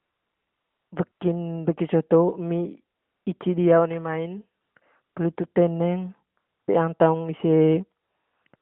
wekin bekicot hoo emi ici diha one main poli hitu teneng